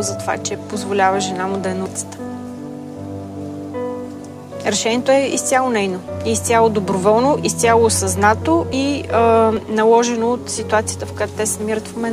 за това, че позволява жена му да е на улицата. Решението е изцяло нейно, изцяло доброволно, изцяло осъзнато и е, наложено от ситуацията, в която те се намират в